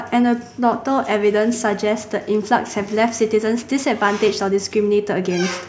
anecdotal evidence suggests the influx have left citizens disadvantaged or discriminated against